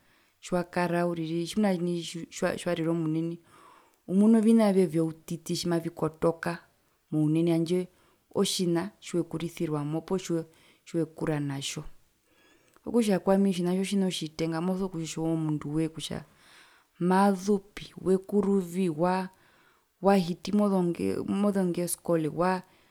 tjiwakara uriri tjumuna nai tjiwarire omunene umuna ovina vyoe vyoutiti tjimavikotoka mounene handje otjina tjiwekurisirwamo poo tjiwa tjiwekura natjo okutja kwami otjina tjo tjina otjitenga moso kutjiwa omunduwee kutja mazupi wekuruvii waa wahiti mozongee mozongee skole waa